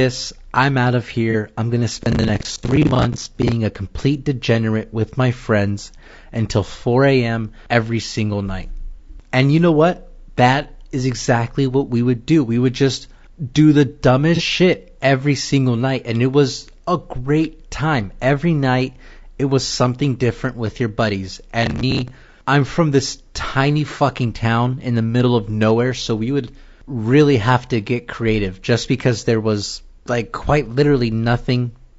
this, I'm out of here. I'm going to spend the next three months being a complete degenerate with my friends until 4 a.m. every single night. And you know what? That is exactly what we would do. We would just do the dumbest shit every single night. And it was a great time. Every night, it was something different with your buddies. And me, I'm from this tiny fucking town in the middle of nowhere. So we would really have to get creative just because there was like quite literally nothing